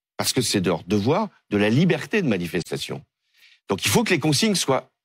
parce que c'est de leur devoir, de la liberté de manifestation. Donc il faut que les consignes soient